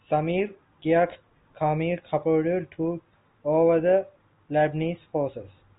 Samir Geagea and Karim Pakradouni took over the Lebanese Forces.